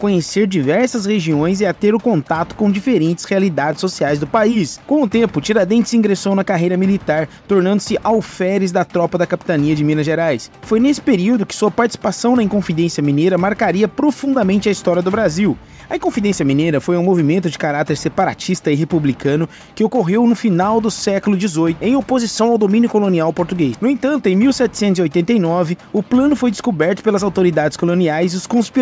conhecer diversas regiões e a ter o contato com diferentes realidades sociais do país. Com o tempo, Tiradentes ingressou na carreira militar, tornando-se alferes da tropa da capitania de Minas Gerais. Foi nesse período que sua participação na Inconfidência Mineira marcaria profundamente a história do Brasil. A Inconfidência Mineira foi um movimento de caráter separatista e republicano que ocorreu no final do século XVIII, em oposição ao domínio colonial português. No entanto, em 1789, o plano foi descoberto pelas autoridades coloniais e os conspiradores